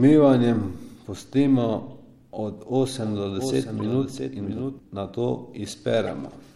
umivanjem, pustimo od osem do deset minut in nato izperemo.